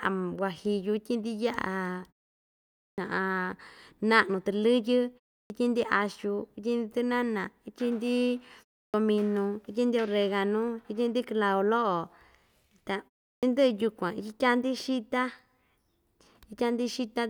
huajillu ityi'i‑ndi ya'a na'nu tɨlɨyɨ́ ityi'i‑ndi axu ityi'i‑ndi tɨnana ityi'i‑ndi cominu ityi'i‑ndi oreganu ityi'i‑ndi clau lo'o ta indɨ'ɨ yukuan ityaa‑ndi xita ityaa‑ndi xita